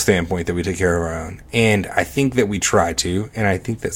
standpoint that we take care of our own. And I think that we try to, and I think that